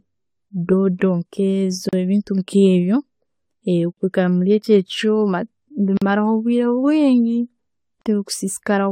doodo kezo ebintu nkebyo bwebikara mwekyoekyoma nebimala obwire bwingi. Tebusisikara